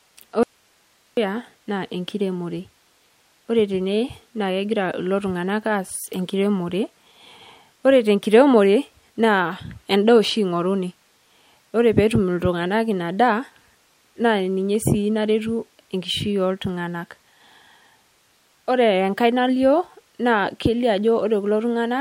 Ore dukuya naa enkiremore, ore tene naa kegira kulo tung'anak aas enkiremore. Ore tenkiremore naa endaa oshi ing'oruni, ore peetum iltung'anak ina daa naa ninye sii naretu enkishui ooltung'anak. Ore enkae nalio naa kelio ajo ore kulo tung'anak